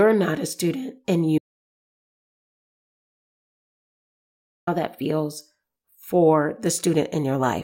not a student and you how that feels for the student in your life.